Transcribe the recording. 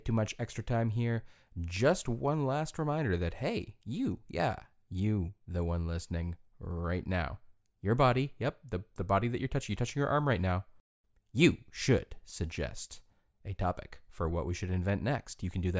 too much extra time here. Just one last reminder that, hey, you, yeah, you, the one listening right now. Your body, yep, the, the body that you're touching. You're touching your arm right now. You should suggest a topic for what we should invent next. You can do